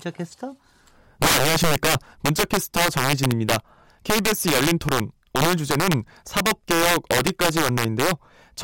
문자캐스터. 네, 안녕하십니까. 문자캐스터 정희진입니다. KBS 열린 토론 오늘 주제는 사법개혁 어디까지 왔나인데요.